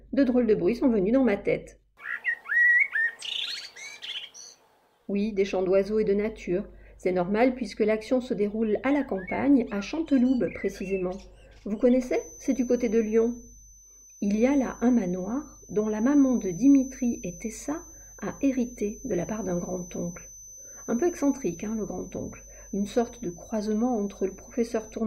de drôles de bruits sont venus dans ma tête. Oui, des chants d'oiseaux et de nature, c'est normal puisque l'action se déroule à la campagne, à Chanteloube précisément. Vous connaissez C'est du côté de Lyon. Il y a là un manoir dont la maman de Dimitri et Tessa a hérité de la part d'un grand-oncle. Un peu excentrique, hein, le grand-oncle, une sorte de croisement entre le professeur